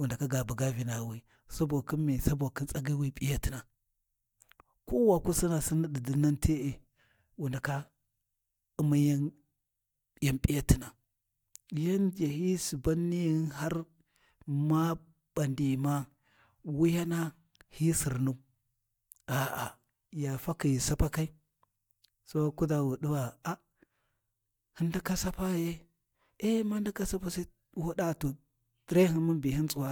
wu ndaka ga buga Vinawi sabokhin mi Saboda khin tsagyi wi P’iyatina. Ko wa ku Sina Sinni ɗi dinnan te’e wu ndaka uwamen yan P’iyatina yan ʒhahyiyi Suban nighun har ma ɓandi ma wuyana hi Sirna a’a ya fakhi ghi sapakai sai wa kuʒa wu ɗi va a hyin ndaka sapa ghe e' ma ndaka sapau, Sai wu ɗa to tsirehun mun bihyin tsuwara,